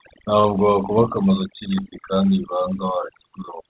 Ntabwo wakubaka amazu aciriritse kandi ikibanza warakiguze